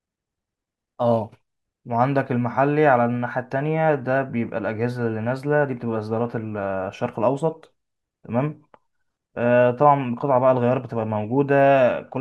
اه وعندك المحلي على الناحية التانية ده بيبقى الأجهزة اللي نازلة دي بتبقى إصدارات ال- الشرق الأوسط تمام آه، طبعا القطعة بقى الغيار بتبقى موجودة كل